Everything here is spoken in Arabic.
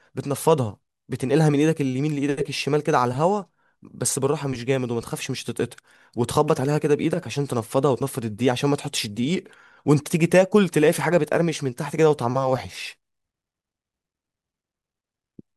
بتنفضها بتنقلها من ايدك اليمين لايدك الشمال كده على الهوا بس بالراحة مش جامد وما تخافش مش تتقطع وتخبط عليها كده بايدك عشان تنفضها وتنفض الدقيق عشان ما تحطش الدقيق وانت تيجي تاكل تلاقي في حاجة بتقرمش من تحت كده وطعمها وحش